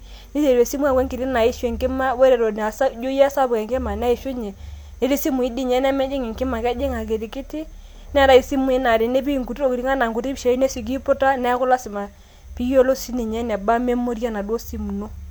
neiteru esimu aaku ekiti naishu enkima, ure eton ijo iyie eisapuk enkima neishunye. Netii isimui nemejing enkima kejing akitikiti, neetae isimui naa tenipik inkuti tokiting anaa inkuti pishai nesioki aiputa neauku piyiolou ajo kebaa memory enaduo simu ino.